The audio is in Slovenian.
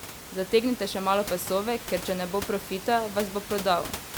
Zategnite še malo pasove, ker če ne bo profita, vas bo prodal!